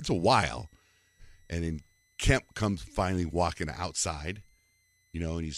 it's a while, and then Kemp comes finally walking outside, you know, and he's